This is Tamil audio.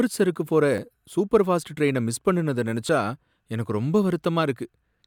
அம்ரித்ஸருக்கு போற சூப்பர்ஃபாஸ்ட் ட்ரெயின மிஸ் பண்ணுனத நினைச்சா எனக்கு ரொம்ப வருத்தமா இருக்கு!